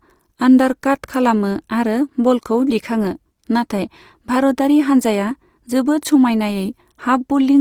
आन्डारकाट खालामो आरो बलखौ दिखाङो, नाथाइ भारतारि हान्जाया जोबोद समायनायै हाफ बलिं